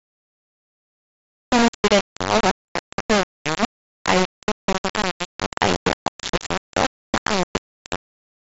Frå neste veke av vert altså høgskulen ei sjølvstendig eining, eit eige aksjeselskap med eige styre.